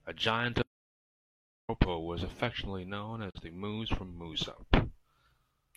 A "giant of Dropo was affectionately known as "the moose from Moosup.